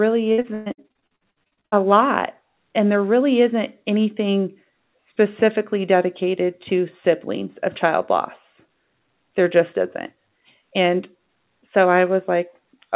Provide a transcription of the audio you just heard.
really isn't a lot and there really isn't anything specifically dedicated to siblings of child loss there just isn't and so i was like